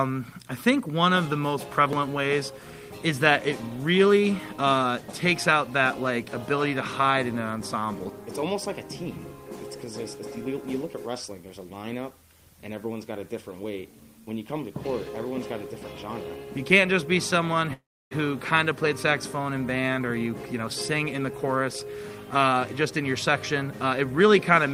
Um, I think one of the most prevalent ways is that it really uh, takes out that like ability to hide in an ensemble. It's almost like a team. It's because you look at wrestling. There's a lineup, and everyone's got a different weight when you come to KORT, everyone's got a different genre. You can't just be someone who kind of played saxophone in band or you, you know, sing in the chorus. Uh, just in your section. Uh, it really kind of